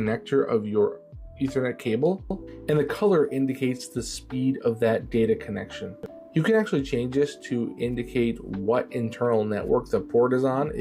connector of your Ethernet cable and the color indicates the speed of that data connection. You can actually change this to indicate what internal network the port is on